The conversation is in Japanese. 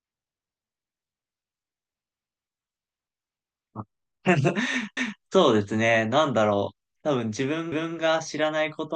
あ そうですね。なんだろう。多分自分が知らないこと